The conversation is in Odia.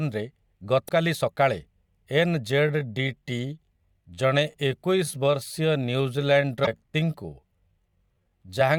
ଗତକାଲି ସକାଳେ ଏନ୍.ଜେଡ଼୍.ଡି.ଟି. ଜଣେ ଏକୋଇଶ ବର୍ଷୀୟ ନ୍ୟୁଜିଲ୍ୟାଣ୍ଡ୍‌ର ବ୍ୟକ୍ତିଙ୍କୁ, ଯାହାଙ୍କ